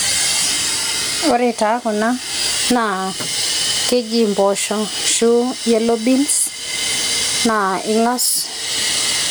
Ore taa kuna naa keji imbosho ashu yellow beans naa ing'as